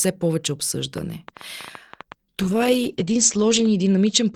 все повече обсъждане. Това е един сложен и динамичен